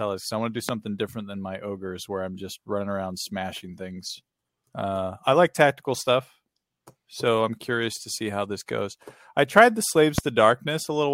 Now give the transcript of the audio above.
is. So I want to do something different than my ogres, where I'm just running around smashing things. Uh, I like tactical stuff, so I'm curious to see how this goes. I tried the Slaves to Darkness a little